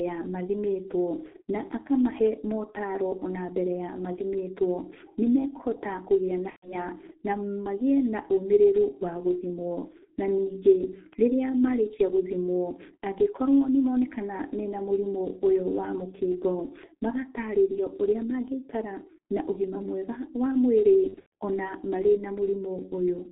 ya mathimĩtwo na akamahe mootaro ona mbere ya mathimĩtwo, nĩmekũhota kũgĩa na na magĩe na ũmĩrĩru wa gũthimwo. Na ningĩ, rĩrĩa marĩkia gũthimwo angĩkorwo nĩmonekana mena mũrimũ ũyũ wa mũkingo, magatarĩrio ũrĩa mangĩikara na ũgima mwega wa mwĩrĩ ona marĩ na mũrimũ ũyũ.